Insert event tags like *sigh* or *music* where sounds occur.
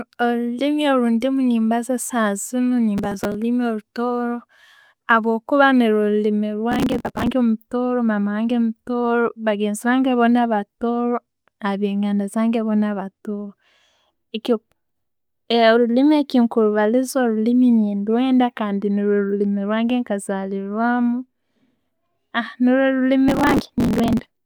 oluliimu rwendumu ne'mbaaza saaha zinu nembaaza oruliimi orutooro habwokuba nurwo oruliimi rwange. Baba wange mutooro, mama wange mutooro, bagenzi bange boona batooro, abenganda zange boona batooro. *hesitation* oruliimi kyendukuribaliza, nurwo oruriimi rwange nkazarirwamu *hesitation* nirwo oruliimi rwange, nendwenda.